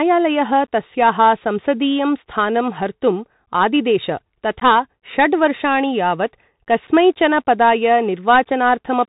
न्यायालयः तस्याः संसदीयं स्थानं हर्तुम् आदिदेश, तथा षड्वर्षाणि यावत् कस्मैचन पदाय निर्वाचनार्थमपि